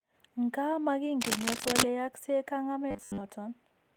Nkaa, making'een yooto ole yaakse kang'ameet noton.